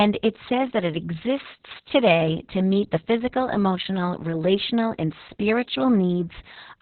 And it says that it exists today to meet the physical, emotional, relational, and spiritual needs